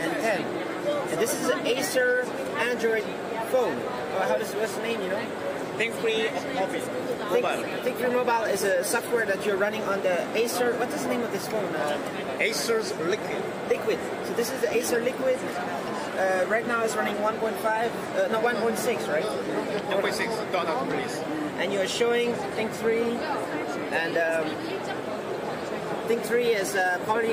and this is an Acer Android phone. Uh, how does what's the name? You know, Think Free Mobile. Think, Think Free Mobile is a software that you're running on the Acer. What is the name of this phone? Uh, Acer's Liquid. Liquid. So this is the Acer Liquid. Uh, right now it's running 1.5, uh, no 1.6, right? 1.6, not release. And you're showing Thinkfree and um, Thinkfree is uh, probably